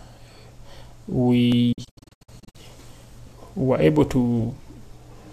we were able to